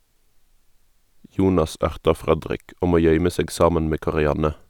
Jonas ertar Fredrik, og må gøyme seg saman med Karianne